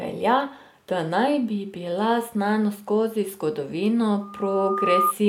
velja, da naj bi bila znanost skozi zgodovino progresivna.